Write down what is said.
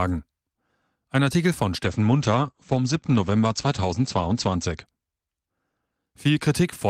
Ein Artikel von Steffen Munter vom 7. November 2022. Viel Kritik vor